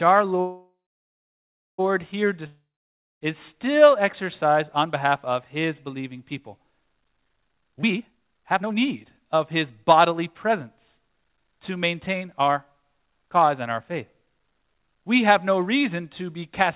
our Lord here is still exercised on behalf of his believing people. We have no need of his bodily presence to maintain our cause and our faith we have no reason to be cast